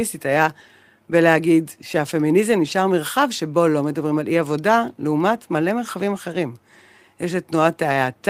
היה ולהגיד שהפמיניזם נשאר מרחב שבו לא מדברים על אי-עבודה, לעומת מלא מרחבים אחרים. יש את תנועת ההאטה,